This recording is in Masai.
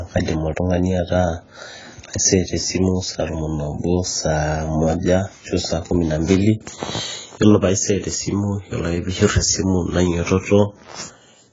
kaidim oltung'ani ataaa kaiset esimi saatom oobo saamoja ashuu saambili yiolo paiset esimu yiolo ake peeishir esimu nainyiototo